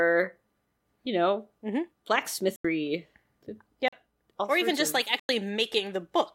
or you know, mm-hmm. blacksmithery. Yep. or even just of- like actually making the book,